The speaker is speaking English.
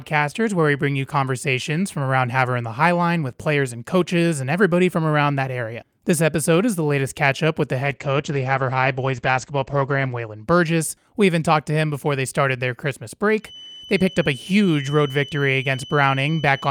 Podcasters, where we bring you conversations from around Havre and the Hi-Line with players and coaches and everybody from around that area. This episode is the latest catch up with the head coach of the Havre High boys basketball program, WaLynn Burgess. We even talked to him before they started their Christmas break. They picked up a huge road victory against Browning back on December